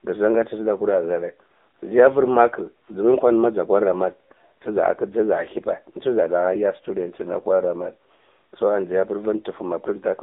grtan gati sdae aghalai kya vr makr dun nkwar zakwa ramat tzak tza hivae tsu tzadu. Ya student tr ni akwa kamat so ani zeya apr vrntufu mapr ndakl